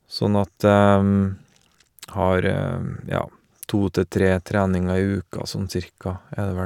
Sånn at jeg har, ja, to til tre treninger i uka, sånn cirka, er det